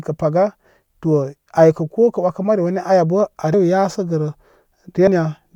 likə paga to aykə ko kə wəkə mari wani aya bə a rew yasəgərə ge niya